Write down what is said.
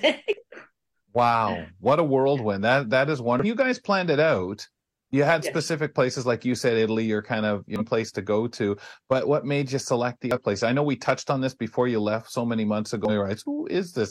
that. Wow, what a whirlwind! That that is wonderful, you guys planned it out, you had yes. specific places like you said, Italy, your kind of you place to go to. But what made you select the place? I know we touched on this before you left so many months ago, refamiliarize. Who is this